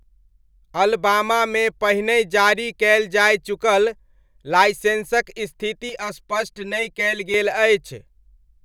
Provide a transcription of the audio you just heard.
अलबामामे पहिनहि जारी कयल जाय चुकल लाइसेन्सक स्थिति स्पष्ट नहि कयल गेल अछि।